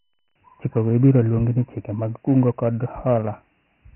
chikego ibiro luongi ni chike mag kungo kod hola